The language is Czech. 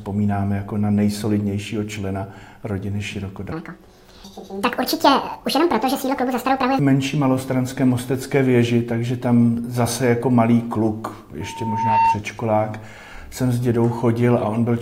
vzpomínáme jako na nejsolidnějšího člena rodiny široko daleko. Tak určitě eh, už jenom proto, že sídlo klubu za Starou Prahu je v menší malostranské mostecké věži, takže tam zase jako malý kluk, ještě možná předškolák, jsem s dědou chodil a on byl